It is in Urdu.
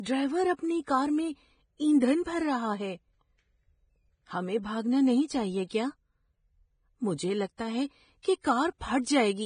ڈرائیور اپنی کار میں ایندھن بھر رہا ہے۔ ہمیں بھاگنا نہیں چاہیے کیا؟ مجھے لگتا ہے کہ کار پھٹ جائے گی۔